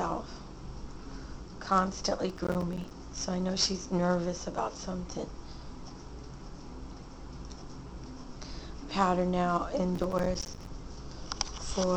Constantly grooming. So I know she's nervous about something. powder now indoors for,